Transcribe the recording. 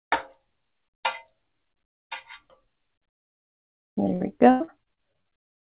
There we go.